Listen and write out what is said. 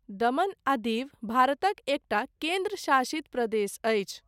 दमन आ दीव भारतक एकटा केन्द्र शासित प्रदेश अछि।